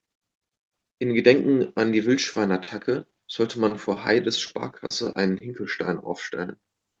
In Gedenken an die Wildschwein-Attacke sollte man vor Heides Sparkasse einen Hinkelstein aufstellen.